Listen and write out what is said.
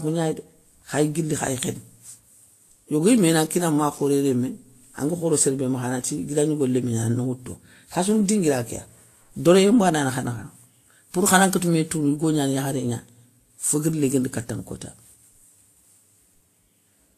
gna dé, khay guili khay khéné, yogo yimé ina kina makhoré rémé, angue khoro sér bé makha, anati i guida gnigo lémé gnani ane woutouwa, khassoune dinguira kéya, doréyé mbana ni kha nakha. Pour hana nkati mé tounou, yigo gnani yakharé gnani, feugueudi léguinda katanŋa kota bé.